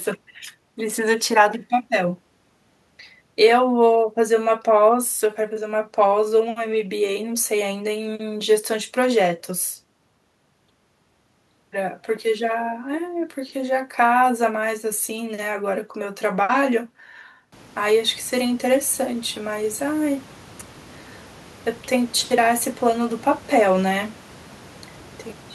Preciso tirar do papel. Eu vou fazer uma pós, eu quero fazer uma pós ou um MBA, não sei ainda, em gestão de projetos. Pra- Porque já, é, porque já casa mais assim, né, agora com o meu trabalho. Aí acho que seria interessante, mas ai, eu tenho que tirar esse plano do papel, né? Tem que